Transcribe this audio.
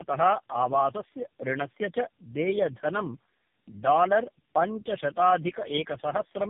भवतः आवासस्य ऋणस्य च देयधनं डालर् पञ्चशताधिकएकसहस्रं